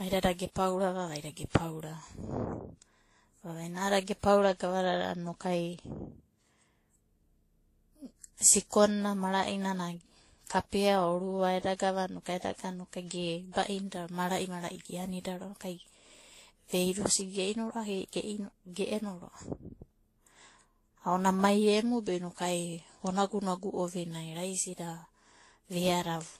Vaida dage paorava, vaida ge paorava. Noku ai, sikon na marai nana kapea o rua eda gavana inoku eda gana ge ba'inda marai marai ge ania roava, noku ai vai nosidi ge inu roava, ge eno roava. Aona mai emu br vonagunagu ovinai, veada.